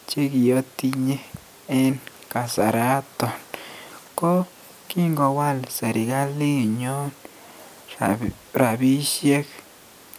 chekiotinye en kasarato, ko kingowala serikalinyon rapisiek